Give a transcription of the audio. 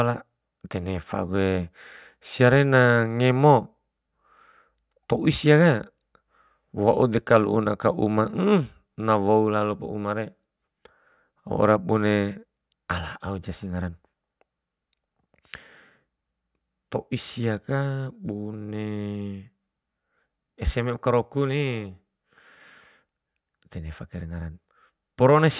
pala de newakue, siare na ngemo, toi siaka, wau deka ulun aka uma, um na wou lalop umare, waura bune, ala au jasi ngaran. To'i siaka bune ese mai ba karoku ni, ede nefa kai ngaran. Poron